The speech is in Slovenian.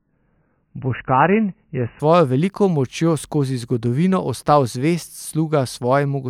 Boškarin je s svojo veliko močjo skozi zgodovino ostal zvest sluga svojemu